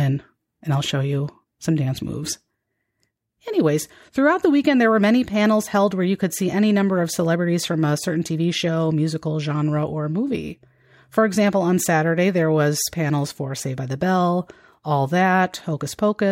win, and I'll show you some dance moves. Anyways, throughout the weekend, there were many panels held where you could see any number of celebrities from a certain TV show, musical, genre, or movie. For example, on Saturday, there was panels for Saved by the Bell, All That, Hocus Pocus,